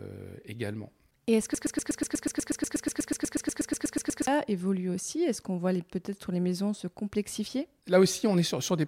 également. Et est-ce qu'en évolue aussi Est-ce qu'on voit peut-être les maisons se complexifier Là aussi, on est sur, des